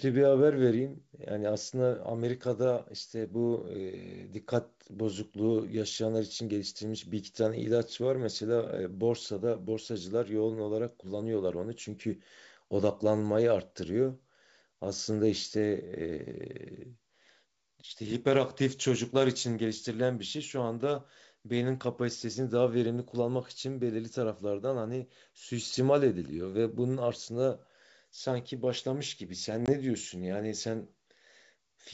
bir haber vereyim. Yani aslında Amerika'da işte bu e, dikkat bozukluğu yaşayanlar için geliştirilmiş bir iki tane ilaç var. Mesela e, borsada borsacılar yoğun olarak kullanıyorlar onu. Çünkü odaklanmayı arttırıyor. Aslında işte e, işte hiperaktif çocuklar için geliştirilen bir şey. Şu anda beynin kapasitesini daha verimli kullanmak için belirli taraflardan hani suistimal ediliyor ve bunun aslında sanki başlamış gibi. Sen ne diyorsun? Yani sen